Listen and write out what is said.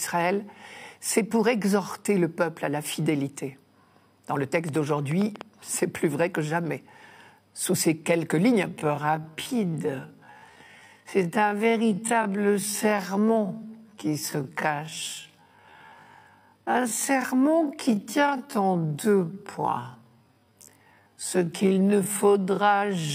d'Israël, c'est pour exhorter le peuple à la fidélité. Dans le texte d'aujourd'hui, c'est plus vrai que jamais. Sous ces quelques lignes un peu rapides, c'est un véritable sermon qui se cache. Un sermon qui tient en deux points. Ce qu'il ne faudra